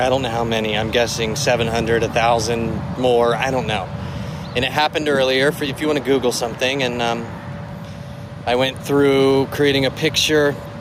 I don't know how many. I'm guessing 700, 1,000 more. I don't know. And it happened earlier. For, if you want to Google something, and um, I went through creating a picture